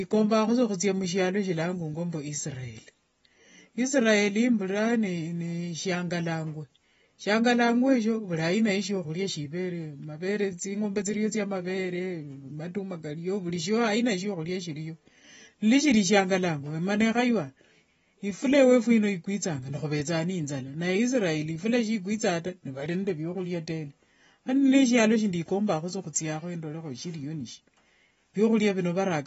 ndikombangasa khuthiakho mushialo shilanguangua mbu israel. Israel mbuliranga mbu neshiangaluanga. Shiangaluanga eshio vuli aina ya shiakhulia shiliwo, mavere thingombe thiliyo thia mavere, matumwa kaliwo, vuli aina ya shiakhulia shilio. Nishilishiangaluanga mana ekhayua, ifula wefu eno ikwithanga nokhuvethanga na inthala na israel ifula sikwithanga ta nivali na vwokhulia tele. Lano nishialo shindikombangakho khuthiakho ndolekho shilio nishi. Vwokhulia vino varakanga